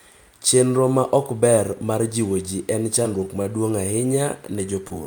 Chenro ma ok ber mar jiwo ji en chandruok maduong' ahinya ne jopur.